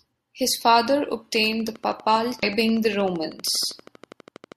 His father obtained the Papal bribing the Romans.